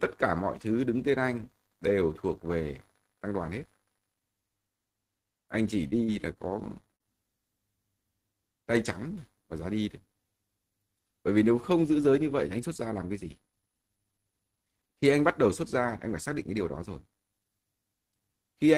tất cả mọi thứ đứng tên anh đều thuộc về tăng đoàn hết anh chỉ đi là có tay trắng và giá đi thôi bởi vì nếu không giữ giới như vậy thì anh xuất ra làm cái gì khi anh bắt đầu xuất ra, anh phải xác định cái điều đó rồi khi